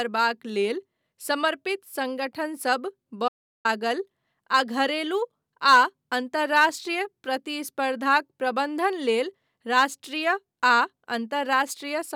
करबाक लेल समर्पित संगठनसभ लागल आ घरेलू आ अन्तर्राष्ट्रीय प्रतिस्पर्धाक प्रबन्धन लेल राष्ट्रीय आ अन्तर्राष्ट्रीय